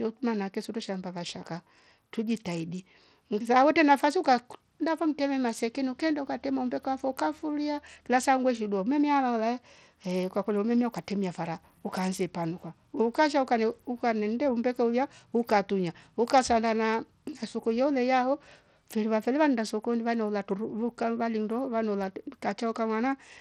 tuukna nake surusha vambashaka tujitahidi mzaa wote nafasi mbavo mteme masekeno kendo ukatema mbe kafokafulia lasangwe shido mamia laulai ehh kwakolo mimia ukatimia fara ukaanze panuka. Waukashaza ukaneeu ukanendeu umbeka uya ukatunya ukasala na na soko yoile layo firfva firilinda nda sokoni vanowala turu vu- vukalva lindo vanulate mkachoka mwana